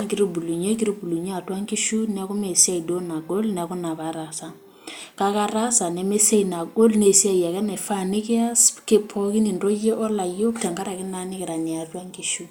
nikitubulunyie, kitubulunyie atua nkishu niaku imessia duo nagol niaku ina naaduo paatasa. Kake ataasa neme esiai nagol, naa esiai ake naifaa nikias pooki intoyie olayiok tenkaraki naa nikira niatua nkishu